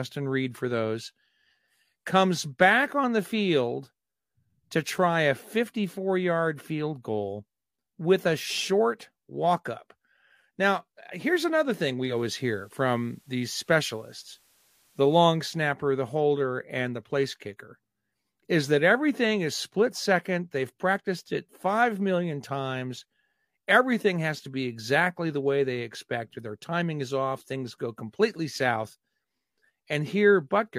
Justin Reid for those. Comes back on the field to try a 54 yard field goal with a short walk up. Now, here's another thing we always hear from these specialists the long snapper, the holder, and the place kicker is that everything is split second. They've practiced it 5 million times. Everything has to be exactly the way they expect, or their timing is off. Things go completely south. And here, Butker